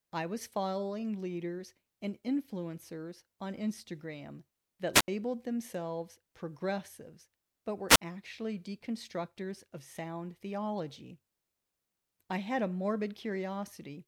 I was following leaders and influencers on Instagram that labeled themselves progressives, but were actually deconstructors of sound theology. I had a morbid curiosity